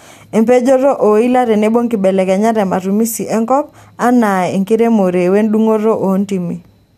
Empejoto ooila tenebo nkibelekenyat ematumisi enkop anaa enkiremore wendungoto oontimi.